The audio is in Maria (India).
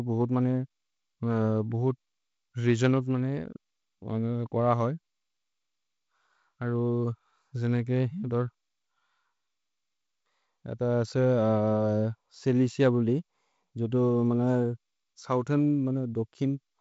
बोहुत् मने बोहुत् रेगिओनल् मने कोर होइ। अरो जेनेके हेतर् अत असे सिलेसिअ बोलि, जोतो मन सोउतेर्न् मन दोखिन्